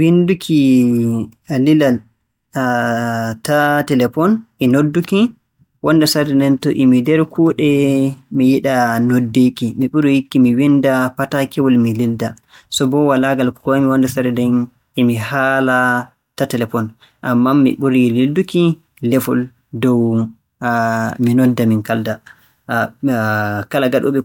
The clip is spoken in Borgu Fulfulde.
winnduki lilal e ta telefon e nodduki, wonnde sarde nden to e mi nder kuuɗe mi yiɗaa noddeeki. Mi ɓurii yiɗki mi winnda pataakewol mi lilda. So boo walaa ngal kuway-mi wonnde sarde nden e mi haala ta telefon. Ammaa mi ɓurii lilduki lefol dow mi nodda min kaalda. Kala gaɗooɓe